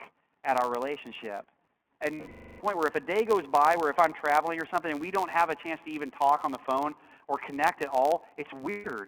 at our relationship. And point where if a day goes by where if I'm traveling or something and we don't have a chance to even talk on the phone or connect at all, it's weird.